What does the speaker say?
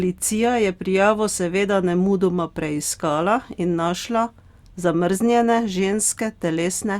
Policija je prijavo seveda nemudoma preiskala in našla zamrznjene ženske telesne